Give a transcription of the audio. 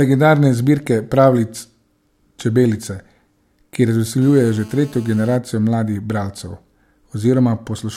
legendarne zbirke pravljic Čebelice, ki razveseljuje že tretjo generacijo mladih bralcev oziroma